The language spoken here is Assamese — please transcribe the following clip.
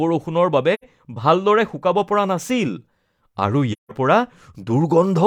বৰষুণৰ বাবে ভালদৰে শুকাব পৰা নাছিল আৰু পৰা দুৰ্গন্ধ